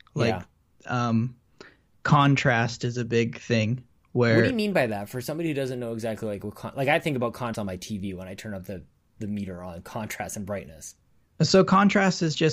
Like yeah. um, contrast is a big thing. Where what do you mean by that? For somebody who doesn't know exactly like what con- like I think about contrast on my TV when I turn up the the meter on contrast and brightness. So contrast is just